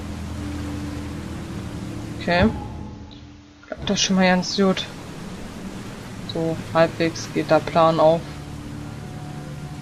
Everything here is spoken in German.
Okay. Klappt das schon mal ganz gut. So, halbwegs geht der Plan auf.